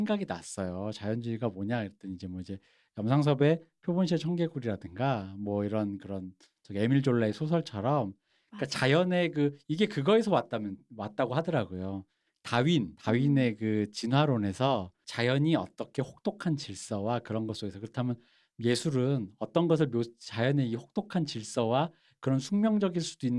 생각이 났어요. 자연주의가 뭐냐 했더니 이제 뭐 이제 염상섭의 표본시의 청개구리라든가 뭐 이런 그런 저기 에밀 졸라의 소설처럼 그러니까 자연의 그 이게 그거에서 왔다면 왔다고 하더라고요. 다윈, 다윈의 그 진화론에서 자연이 어떻게 혹독한 질서와 그런 것 속에서 그렇다면 예술은 어떤 것을 묘, 자연의 이 혹독한 질서와 그런 숙명적일 수도 있는